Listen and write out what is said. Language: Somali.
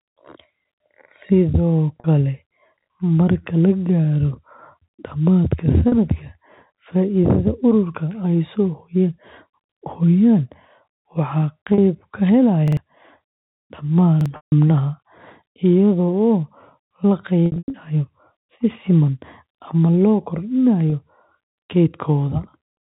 sidoo kale, marka la gaaro dhammaadka sannadka, faa’iidada ururka ay soo hooyaan waxaa qayb ka helaya dhammaan xubnaha, iyadoo loo qaybinayo si siman ama loo kordhinayo kaydkooda,